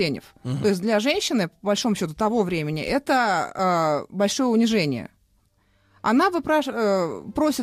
Бартенев. Угу. То есть для женщины, по большому счету, того времени, это э, большое унижение. Она выпраш... э, просит